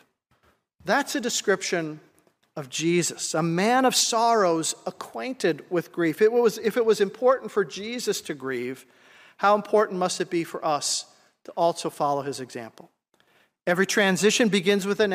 That's a description of Jesus, a man of sorrows, acquainted with grief. It was, if it was important for Jesus to grieve, how important must it be for us to also follow his example? Every transition begins with an